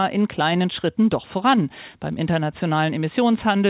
in kleinen Schritten doch voran. Beim internationalen Emissionshandel,